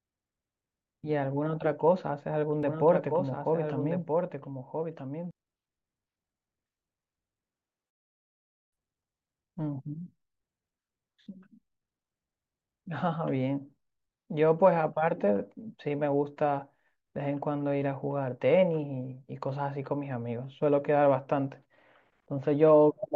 ¿Y alguna otra cosa? ¿Haces algún deporte como hobby también? Ujú. Ah, bien. Yo pues aparte, sí me gusta de vez en cuando ir a jugar tenis y, y cosas así con mis amigos. Suelo quedar bastante. Entonces yo como